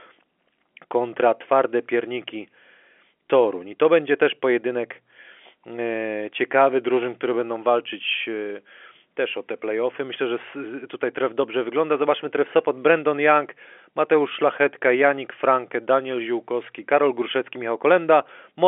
kontra Twarde Pierniki Toruń. I to będzie też pojedynek e, ciekawy drużyn, które będą walczyć e, też o te playoffy. Myślę, że tutaj tref dobrze wygląda. Zobaczmy tref Sopot. Brandon Young, Mateusz Szlachetka, Janik Frankę, Daniel Ziółkowski, Karol Gruszecki, Michał Kolenda,